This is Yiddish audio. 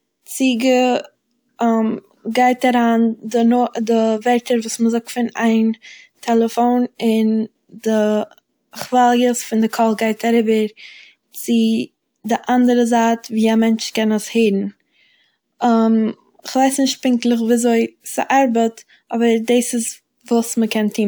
צוגע- גייט אריין די נו- די ווערטער וואס מ'זאגט פון איין טעלעפאון און די כוואליעס פון די קול גייט אריבער צו די אנדערע זייט ווי א מענטש קען עס הערן, כ'ווייס נישט פונקטליך ווי אזוי ס'ארבעט אבער דאס איז וואס מ'קען טוהן